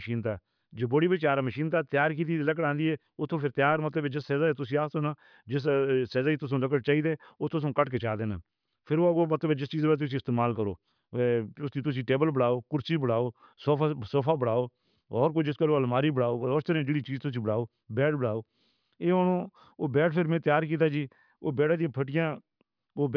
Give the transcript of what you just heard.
مشین تھا تیار کی تھی۔ او تو پھر او استعمال کرو ٹیبل بݙاؤ کرسی بݙاؤ صوفہ صوفہ بݙاؤ تے کجھ کرو الماری بݙاؤ بید بݙاؤ او بید پھر میں تیار کی تھی جی